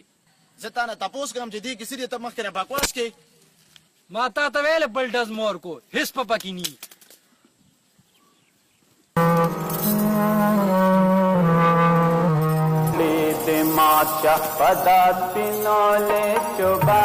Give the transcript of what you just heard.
زه تا نه تاسو کوم چې دې کسې ته مخ کنه بکواس کې ما تا ته ویل بل ډز مور کو هیڅ په پکی نی باندې د ما چا پدا تیناله